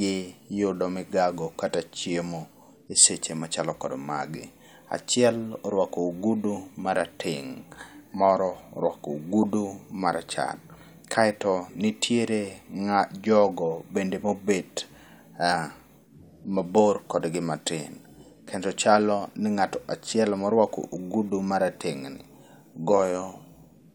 giyudo migago kata chiemo e seche machalo kor magi. Achiel orwako ogudu ma rateng' moro orwako ogudu marachar. Kaeto nitiere jogo bende mobet mabor kodgi matin. Kendo chalo ni ng'ato achiel morwako ogudu ma rateng' ni goyo